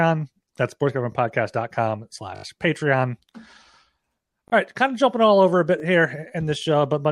That's sportsgamblingpodcast.com slash Patreon. All right, kind of jumping all over a bit here in this show, but a